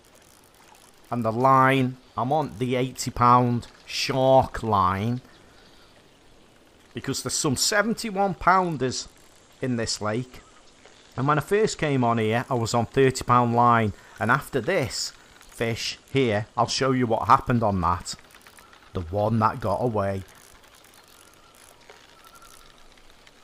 And the line, I'm on the £80 shark line. Because there's some 71 pounders in this lake. And when I first came on here, I was on £30 line. And after this fish here, I'll show you what happened on that the one that got away.